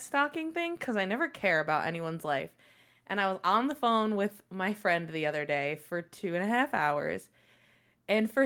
stalking thing cuz I never care about anyone's life. And I was on the phone with my friend the other day for two and a half hours. And for